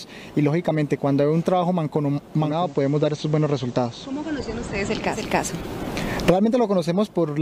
y lógicamente cuando hay un trabajo mancomunado podemos dar estos buenos resultados. ¿Cómo conocieron ustedes el caso? Realmente lo conocemos por